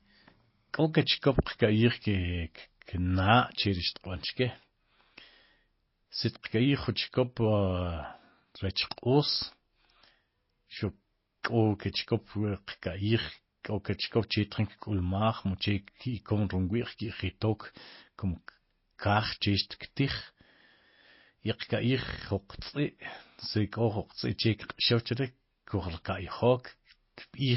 K'o ke chkon qka'yiij que knaa cheri xtqb'an cheke si tiq tika'yij jun chkoop rech q'oos xuq k'o ke chkop qka'yij k'o que chkop che tjin tk'ulmmaaj muche ki'kom rum w'ij ki'jitook kum kaaj che xtktiij, i ka'yij jun qtzi' si k'o jun qtz'i'che tjin kq'xow chere koj rka'ijok tb'iij